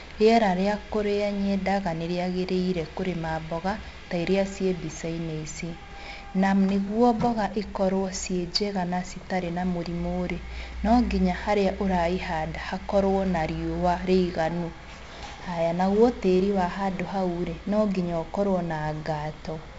Rĩera rĩa kũrĩa nyedaga nĩriagĩrĩire kũrĩma mboga ta iria ciĩ mbica-inĩ ici na nĩgwo mboga ikorwo ci-njega na citarĩ na mũrimũ-rĩ, no nginya harĩa ũraihada hakorwo na riũa rĩiganu, haya nagũo tĩĩri wa handũ hau-rĩ, no nginya ũkorwo na ngatũ,